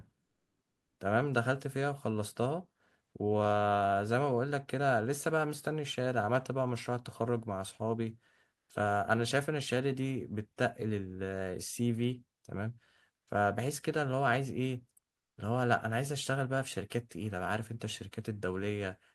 تمام دخلت فيها وخلصتها وزي ما بقول لك كده لسه بقى مستني الشهاده عملت بقى مشروع التخرج مع اصحابي فانا شايف ان الشهاده دي بتتقل ال- السي في تمام فبحيث كده اللي هو عايز ايه اللي هو لا انا عايز اشتغل بقى في شركات تقيله بقى عارف انت الشركات الدوليه